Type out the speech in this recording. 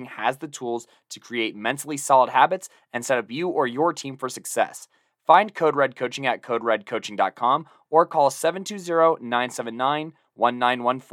has the tools to create mentally solid habits and set up you or your team for success. Find Code Red Coaching at coderedcoaching.com or call 720 979 1914